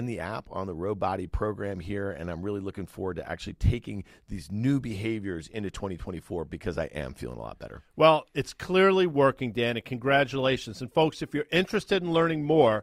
the app on the Body program here. And I'm really looking forward to actually taking these new behaviors into 2024 because I am feeling a lot better. Well, it's clearly working, Dan, and congratulations. And folks, if you're interested in learning more,